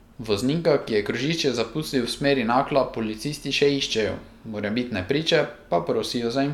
Voznika, ki je krožišče zapustil v smeri Nakla, policisti še iščejo, morebitne priče pa prosijo za